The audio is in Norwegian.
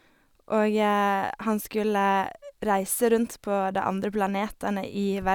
Og han skulle reise rundt på de andre planetene i